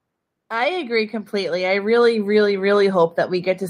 I agree completely. I really, really, really hope that we get to see